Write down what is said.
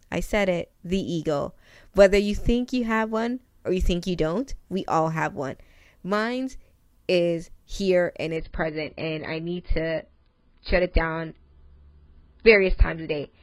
I said it the ego. Whether you think you have one or you think you don't, we all have one. Mine is here and it's present, and I need to shut it down various times a day